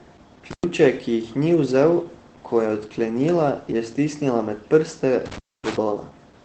Ključe, ki ji jih ni vzel, ko je odklenila, je stisnila med prste bodala.